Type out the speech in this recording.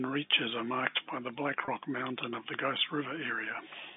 reaches are marked by the Blackrock Mountain of the Ghost River Area.